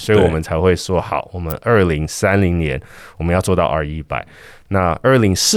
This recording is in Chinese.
所以我们才会说好，我们二零三零年我们要做到 R 一百，那二零四